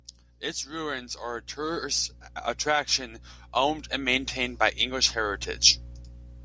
Its ruins are a tourist attraction, owned and maintained by English Heritage.